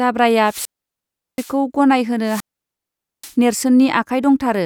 जाब्राया गनाय होनो नेर्सोननि आखाय दंथारो